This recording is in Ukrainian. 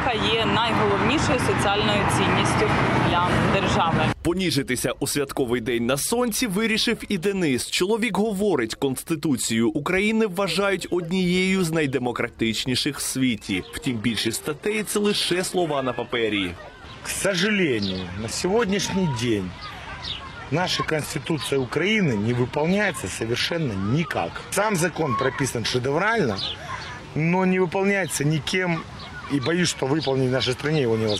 є найголовнішою соціальною цінністю для держави. Поніжитися у святковий день на на сонці вирішив і Денис. Чоловік говорить, конституцію України вважають однією з найдемократичніших в світі. Втім, більшість статей це лише слова на папері. К сожалению, на сьогоднішній день наша Конституция Украины не выполняется совершенно никак. Сам закон прописан шедеврально, но не выполняется никем і боюсь, що выполнить в нашей стране его